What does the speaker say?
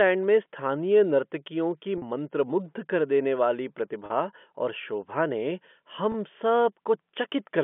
में स्थानीय नर्तकियों की मंत्रमुग्ध कर देने वाली प्रतिभा और शोभा ने हम सब को चकित कर